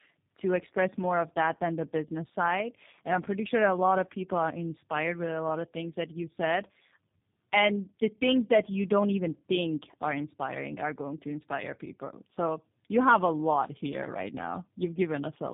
to express more of that than the business side. And I'm pretty sure a lot of people are inspired with a lot of things that you said. And the things that you don't even think are inspiring are going to inspire people. So you have a lot here right now. You've given us a